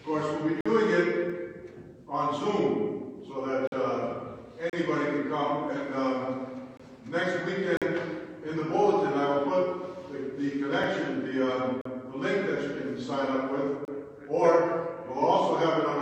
Of course, we'll be doing it on Zoom so that uh, anybody can come and um, next weekend in the bulletin, I will put the, the connection, the, um, the link that you can sign up with, or we'll also have it on